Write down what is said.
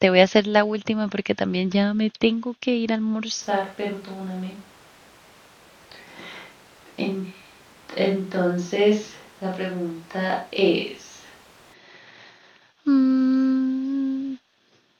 te voy a hacer la última porque también ya me tengo que ir a almorzar, perdóname. En- entonces, la pregunta es, mm,